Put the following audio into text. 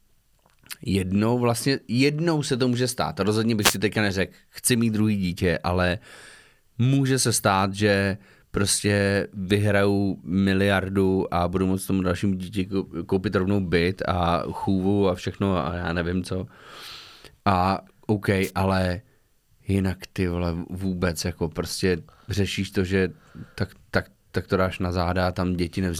jednou vlastně, jednou se to může stát. Rozhodně bych si teďka neřekl, chci mít druhý dítě, ale může se stát, že prostě vyhraju miliardu a budu moct tomu dalšímu dítěti koupit rovnou byt a chůvu a všechno a já nevím co. A OK, ale jinak ty vole vůbec jako prostě řešíš to, že tak, tak, tak to dáš na záda a tam děti